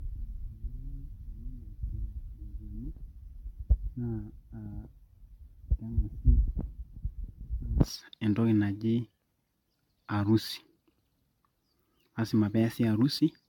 naaa aaa keng'asi aas entiki naji arusi lazima peesi arusi